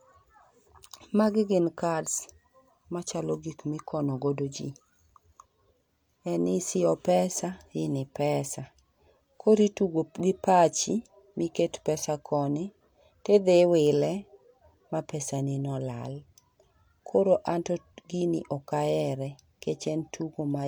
Magi gin cards machalo gikmikono godo ji. En ni siyo pesa, hii ni pesa, koritugo gi pachi miket pesa koni tidhiwile ma pesa nini lal. Koro anto gini okahere, kech en tugo